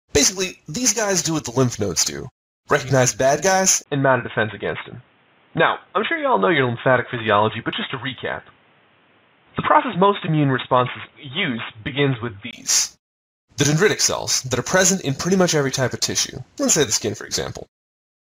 Basically, these guys do what the lymph nodes do, recognize bad guys and mount a defense against them. Now, I'm sure you all know your lymphatic physiology, but just to recap. The process most immune responses use begins with these, the dendritic cells that are present in pretty much every type of tissue, let's say the skin for example.